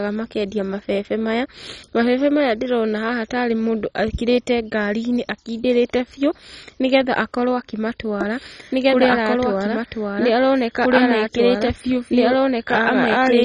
makendia mabebe maya, mabebe maya ndĩrona haha ta arĩ mũndũ ekĩrĩte ngari-inĩ akindĩrĩte biũ, nĩgetha akorwo akĩmatwara kũrĩa aratwara. Nĩ aroneka amekĩrĩte biũ biũ arĩkia